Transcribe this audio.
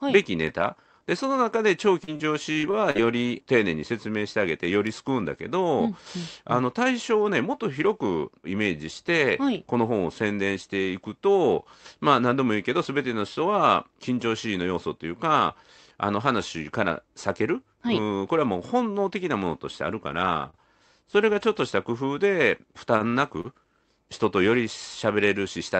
べきネタ、はい、でその中で超緊張しいはより丁寧に説明してあげてより救うんだけど、うんうん、あの対象をねもっと広くイメージして、この本を宣伝していくとまあ何度も言うけど全ての人は緊張しいの要素というかあの話から避ける、はい、これはもう本能的なものとしてあるから。それがちょっとした工夫で負担なく人とより喋れるし親